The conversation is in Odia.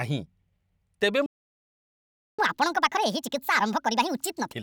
ନାହିଁ, ତେବେ ମୁଁ ଆପଣଙ୍କ ପାଖରେ ଏହି ଚିକିତ୍ସା ଆରମ୍ଭ କରିବା ହିଁ ଉଚିତ୍ ନଥିଲା।